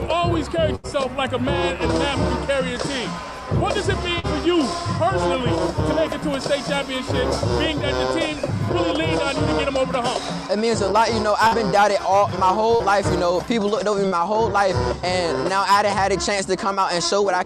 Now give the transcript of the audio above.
always carried yourself like a man and a man who can carry a team. What does it mean for you personally make it to a state championship, being that the team really leaned on you to get them over the hump? It means a lot, you know, I've been doubted all my whole life, you know. People looked over me my whole life, and now I done had a chance to come out and show what I